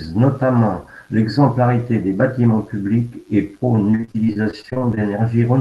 notamment l’exemplarité des bâtiments publics et prône l’utilisation d’énergies